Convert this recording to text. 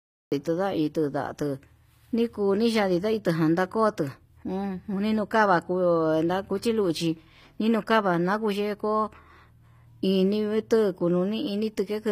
tundai tundatuu nikudi tandiyai tandanta koto jun uni, nokava kuu ndakuchi luchí inokava nakuyeko ini tuu kununi ini teke